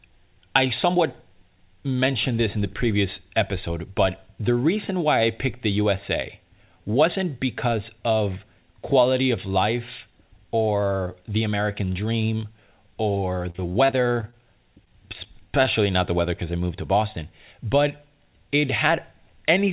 I somewhat mentioned this in the previous episode, but the reason why I picked the USA wasn't because of quality of life or the American dream or the weather, especially not the weather because I moved to Boston, but it had any